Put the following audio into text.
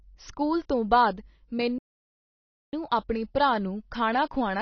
school ਤੋ ਬਾਅਦ ਮੈਨੂੰ ਆਪਣੇ ਭਰਾ ਨੁੂੰ ਖਾਣਾ ਖ਼ੁਆਨਾ